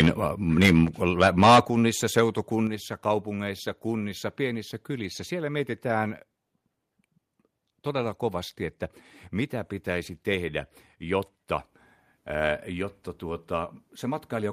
niin maakunnissa, seutukunnissa, kaupungeissa, kunnissa, pienissä kylissä, siellä mietitään todella kovasti, että mitä pitäisi tehdä, jotta jotta tuota, se matkailija,